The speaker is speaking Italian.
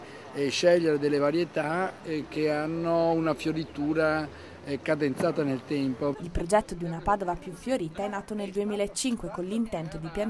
eh, scegliere delle varietà eh, che hanno una fioritura cadenzata nel tempo. Il progetto di una Padova più fiorita è nato nel 2005 con l'intento di